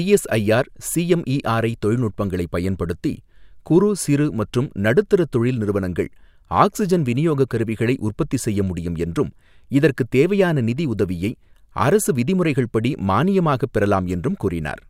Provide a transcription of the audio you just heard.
CSIR CMERI தொழில்நுட்பங்களை பயன்படுத்தி குறு, சிறு மற்றும் நடுத்தர தொழில் நிறுவனங்கள் ஆக்ஸிஜன் விநியோக கருவிகளை உற்பத்தி செய்ய முடியும் என்றும், இதற்கு தேவையான நிதியுதவியை அரசு விதிமுறைகள் படி மானியமாக பெறலாம் என்றும் கூறினார்.